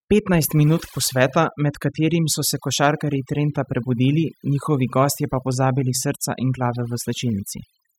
Petnajst minut posveta, med katerim so se košarkarji Trenta prebudili, njihovi gostje pa pozabili srca in glave v slačilnici.